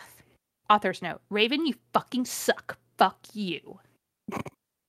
Author's note Raven, you fucking suck. Fuck you.